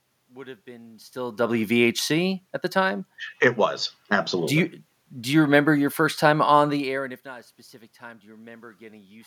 would have been still WVHC at the time. It was absolutely. Do you do you remember your first time on the air? And if not a specific time, do you remember getting used